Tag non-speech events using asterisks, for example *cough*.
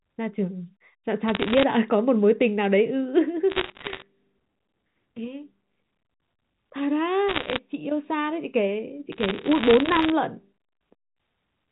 ra trường sao, sao chị biết ạ *laughs* có một mối tình nào đấy ư *laughs* Ê, thật á Ê, chị yêu xa đấy chị kể chị kể đi ui bốn năm lận